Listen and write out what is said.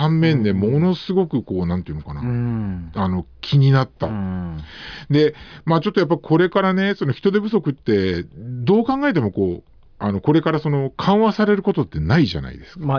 面で、ものすごくこう何て言うのかな、うん、あの気になった。うん、でまあちょっとやっぱこれからねその人手不足ってどう考えてもこうあのこれからその緩和されることってないじゃないですか。まあ